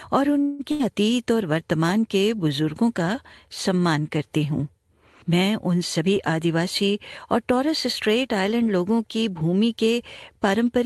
और उनके अतीत और वर्तमान के बुजुर्गों का सम्मान करती हूँ मैं उन सभी आदिवासी और टॉरस स्ट्रेट आइलैंड लोगों की भूमि के पारंपरिक